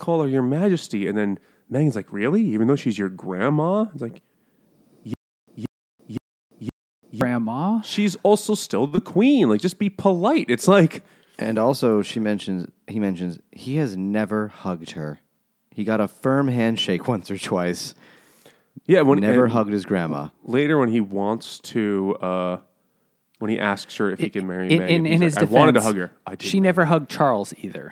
call her Your Majesty. And then Meghan's like, Really? Even though she's your grandma? It's like, grandma. She's also still the queen. Like, just be polite. It's like, And also, she mentions he mentions he has never hugged her. He got a firm handshake once or twice. yeah, when Never hugged his grandma. later when he wants to, uh, when he asks her if he can marry In, Meghan, in, in he's his like, defense, I wanted to hug her. I She never hugged Charles either.